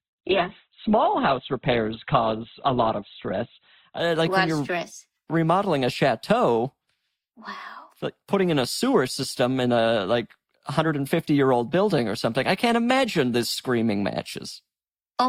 Yeah. Small house repairs cause a lot of stress. Uh, like when you're stress. remodeling a chateau. Wow. Like putting in a sewer system in a like 150 year old building or something. I can't imagine these screaming matches. Oh